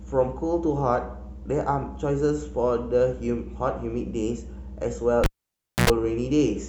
from cold to hot there are choices for the hot humid days as well rainy days